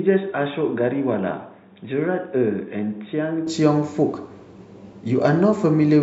Vijesh Ashok Ghariwala Gerard Ee and Chia Cheong Fook you are not familiar